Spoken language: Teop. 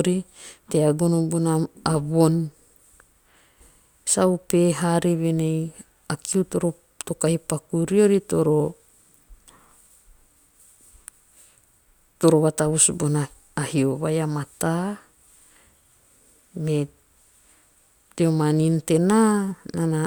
ori tea gono bona von. Sa upehe haari ruen ei a kiu toro to kahi paku riori toro- toro vatavus bona a hio vai a mataa. Me tea manin tenaa. naa a